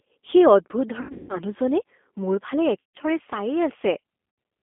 সেই অদ্ভুত ধৰণৰ মানুহজনে মোৰ ফালে একেথৰে চায়েই আছে।